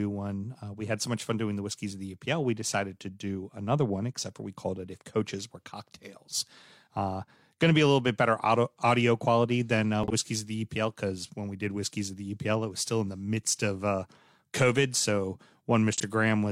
do one. Uh, we had so much fun doing the whiskeys of the EPL. we decided to do another one, except for we called it If Coaches Were Cocktails. Uh, going to be a little bit better auto, audio quality than uh, whiskeys of the EPL because when we did whiskeys of the EPL, it was still in the midst of uh, COVID. So one Mr. Graham